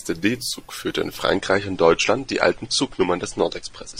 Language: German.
D-Zug führte in Frankreich und Deutschland die alten Zugnummern des Nord-Express.